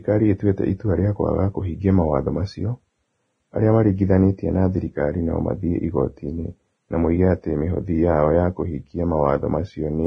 thirikari ĩtuĩte itua rĩa kwaga kũhingia mawatho macio, arĩa maringithanĩtie na thirikari no mathiĩ igoti-inĩ na moige atĩ mĩhothi yao ya kũhingia mawatho macio nĩ